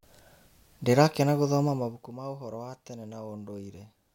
Ndĩrakena gũthoma mabuku ma ũhoro wa tene na ũndũire.